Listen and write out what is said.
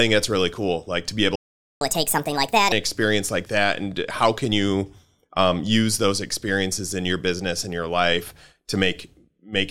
think that's really cool. Like to be able to take something like that, an experience like that, and how can you um, use those experiences in your business and your life to make make